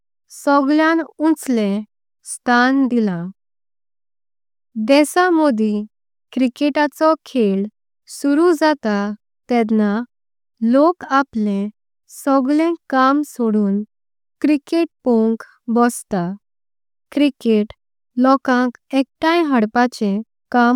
सगळ्यांनी उच्चले स्थान। दिला देशां मदीं क्रिकेटाचो खेळ सुरू जात तेढणा लोक। आपल्या सगळें काम सोडून क्रिकेट पावंक बसतात। क्रिकेट लोकांक एकताईम जोडपांचें काम